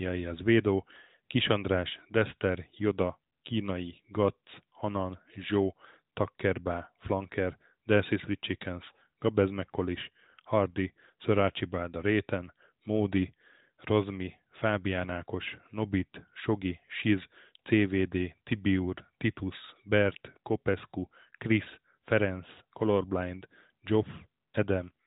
az Védó, Kis András, Dester, Joda, Kínai, Gatz, Hanan, Zsó, Takkerbá, Flanker, Delsis with Chickens, Gabez Mekkolis, Hardi, Szörácsi Bálda Réten, Módi, Rozmi, Fábián Ákos, Nobit, Sogi, Siz, CVD, Tibiur, Titus, Bert, Kopescu, Krisz, Ferenc, Colorblind, Joff, Edem,